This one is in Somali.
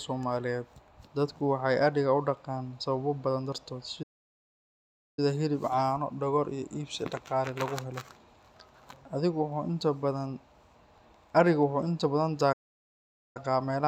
Soomaaliyeed. Dadku waxay adhiga u dhaqaan sababo badan dartood, sida hilib, caano, dhogor iyo iibsi dhaqaale lagu helo. Adhigu wuxuu inta badan daaqaa meelaha